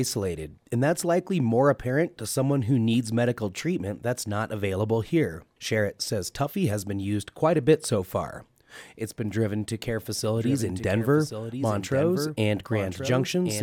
isolated, and that's likely more apparent to someone who needs medical treatment that's not available here. Sherritt says Tuffy has been used quite a bit so far. It's been driven to care facilities in Denver, Montrose, and Grand Junction since